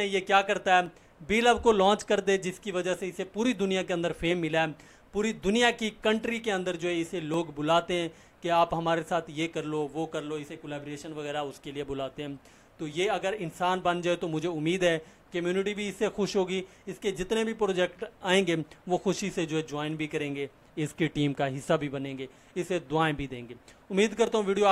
हैं ये क्या करता है बीलव को लॉन्च कर दे जिसकी वजह से इसे पूरी दुनिया के अंदर फेम मिला है पूरी दुनिया की कंट्री के अंदर जो है इसे लोग बुलाते हैं कि आप हमारे साथ ये कर लो वो कर लो इसे कोलेब्रेशन वगैरह उसके लिए बुलाते हैं तो ये अगर इंसान बन जाए तो मुझे उम्मीद है कम्युनिटी भी इससे खुश होगी इसके जितने भी प्रोजेक्ट आएंगे वो खुशी से जो है ज्वाइन भी करेंगे इसकी टीम का हिस्सा भी बनेंगे इसे दुआएं भी देंगे उम्मीद करता हूँ वीडियो